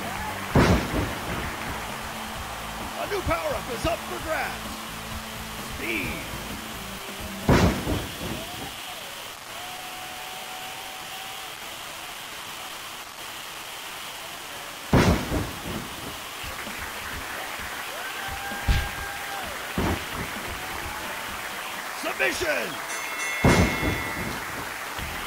new power-up is up for grabs. Speed. Submission!